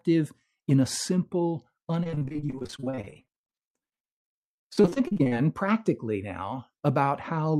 in a simple, unambiguous way. So think again, practically now, about how